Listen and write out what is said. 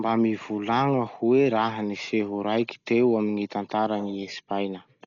Mba mivolagna hoe raha-niseho raiky teo amy gny tantara gny Espaigna?